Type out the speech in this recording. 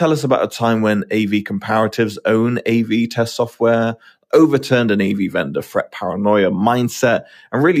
tell us about a time when AV Comparatives' own AV test software overturned an AV vendor threat paranoia mindset and really